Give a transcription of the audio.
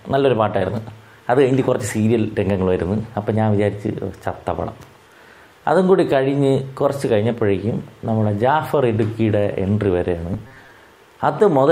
നല്ലൊരു പാട്ടായിരുന്നു അത് കഴിഞ്ഞ് കുറച്ച് സീരിയൽ രംഗങ്ങൾ വരുന്നു അപ്പോൾ ഞാൻ വിചാരിച്ച് ചത്ത പടം അതും കൂടി കഴിഞ്ഞ് കുറച്ച് കഴിഞ്ഞപ്പോഴേക്കും നമ്മുടെ ജാഫർ ഇടുക്കിയുടെ എൻട്രി വരെയാണ് അത് മുതൽ